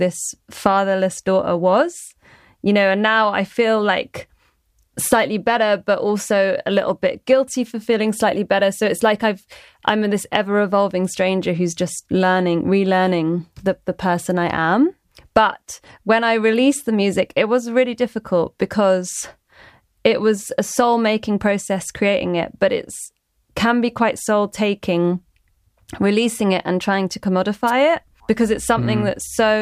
this fatherless daughter was, you know, and now I feel like slightly better but also a little bit guilty for feeling slightly better so it's like i've i'm this ever evolving stranger who's just learning relearning the, the person i am but when i released the music it was really difficult because it was a soul making process creating it but it's can be quite soul taking releasing it and trying to commodify it because it's something mm. that's so